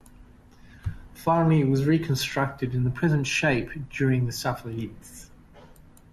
Finally, it was reconstructed in its present shape during the Safavids.